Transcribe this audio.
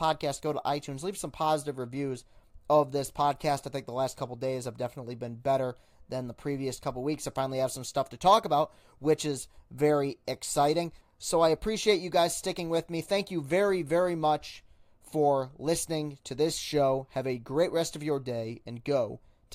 Podcasts, go to iTunes, leave some positive reviews of this podcast. I think the last couple days have definitely been better than the previous couple weeks. I finally have some stuff to talk about, which is very exciting. So I appreciate you guys sticking with me. Thank you very, very much for listening to this show. Have a great rest of your day and go.